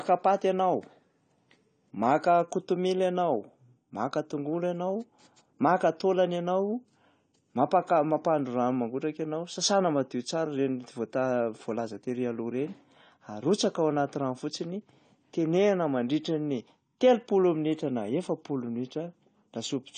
paty ianao, maka kotomila ianao, maka tongolo ianao, maka taolana ianao, mampaka- mampahandro rano mangotraka ianao, sasana madio tsara ireny voata- voalaza tery aloha reny. Arotsaka ao anaty rano fotsiny, tenehana mandritra ny telopolo minitra na efapolo minitra, lasopy